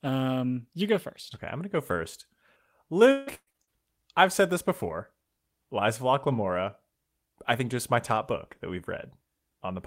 Um, you go first. Okay, I'm gonna go first. Luke, I've said this before. Lies of Lamora, I think just my top book that we've read on the